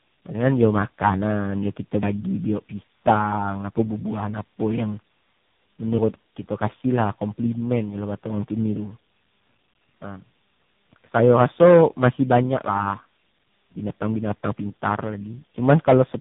palingan diok makanan, kito bagi diok pisang, apo buah-buahan apo yang kito kasih lah compliment kalo kato orang kini tu, nah sayo raso masih banyak lah binatang-binatang tadi, cuma